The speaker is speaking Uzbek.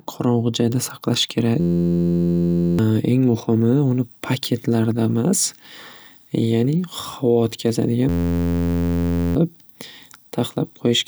joyda saqlash kerak. Eng muhimi uni paketlardamas ya'ni havo o'tkazadigan solib tahlab qo'yish